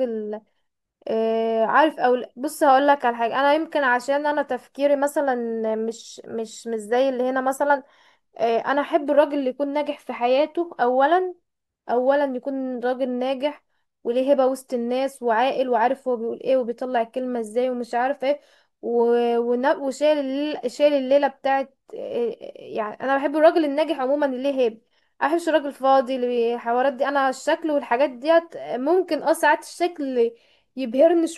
راجل آه، عارف او لا. بص هقول لك على حاجه انا يمكن عشان انا تفكيري مثلا مش مش مش زي اللي هنا مثلا آه، انا احب الراجل اللي يكون ناجح في حياته اولا اولا يكون راجل ناجح وليه هبة وسط الناس وعاقل وعارف هو بيقول ايه وبيطلع الكلمة ازاي ومش عارف ايه و... ون- وشايل الليل... شايل الليلة بتاعت إيه- يعني انا بحب الراجل الناجح عموما اللي ليه هيبة ما بحبش الراجل الفاضي اللي حوارات دي انا الشكل والحاجات ديت ممكن اه ساعات الشكل يبهرني